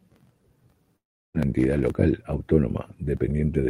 una Entidad Local Autónoma dependiente del